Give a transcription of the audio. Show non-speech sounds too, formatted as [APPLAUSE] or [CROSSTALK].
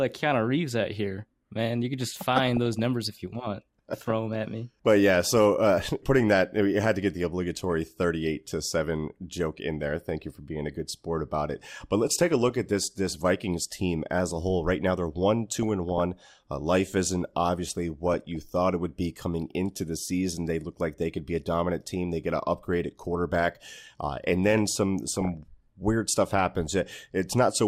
like Keanu Reeves out here, man. You can just find those numbers if you want throw them at me. [LAUGHS] But yeah, so uh, [LAUGHS] putting that, we had to get the obligatory 38 to 7 joke in there. Thank you for being a good sport about it. But let's take a look at this this Vikings team as a whole. Right now, they're 1 2 and 1. Uh, life isn't obviously what you thought it would be coming into the season. They look like they could be a dominant team. They get an upgrade at quarterback. Uh, and then some some weird stuff happens. It's not so